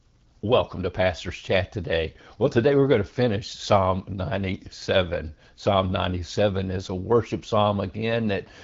Welcome to Pastor's Chat today. Well, today we're going to finish Psalm 97. Psalm 97 is a worship psalm again that